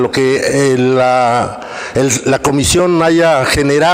lo que eh, la, comisión haya generado